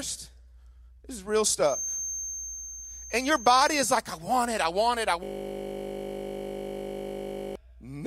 This is real stuff. And your body is like, I want it, I want it, I want